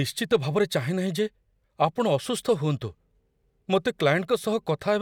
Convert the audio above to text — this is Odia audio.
ନିଶ୍ଚିତ ଭାବରେ ଚାହେଁ ନାହିଁ ଯେ ଆପଣ ଅସୁସ୍ଥ ହୁଅନ୍ତୁ। ମୋତେ କ୍ଲାଏଣ୍ଟଙ୍କ ସହ କଥା